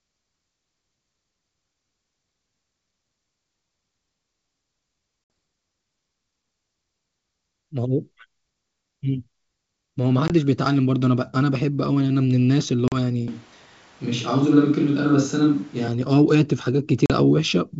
ما هو مم. ما هو ما حدش بيتعلم برضه انا ب... انا بحب قوي انا من الناس اللي يعني مش اعوذ بالله من كلمه انا بس انا يعني اه وقعت في حاجات كتيره او وحشه